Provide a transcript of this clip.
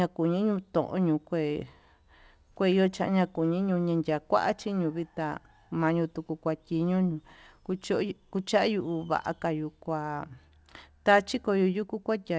ñakuñi no'o toñukué, kue ñuu haña kuñiño ñuu ya'á kuachi ñuu vitá mañuu tuu kuachiñio choi kuchayio yuu kua kuchi koyo yuku kutayo